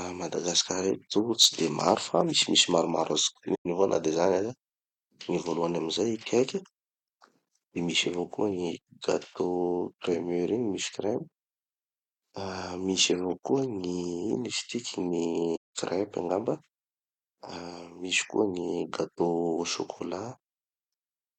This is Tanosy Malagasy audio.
madagasikara eto zao tsy de maro fa misimisy maromaro azoko tognony avao na de zany aza. Gny voalohany amizay i cake, de misy avao koa gny gateaux cremeux regny misy cremes, ah misy avao koa gny ino izy tiky, gny crepes angamba, misy koa gny gateaux au chocolat,